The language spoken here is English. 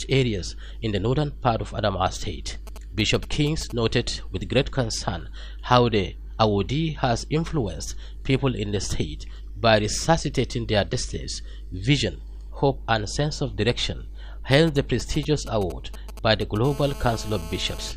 areas in the northern part of Adamawa state. Bishop Kings noted with great concern how the Awodi has influenced people in the state by resuscitating their destinies, vision, hope, and sense of direction, held the prestigious award by the Global Council of Bishops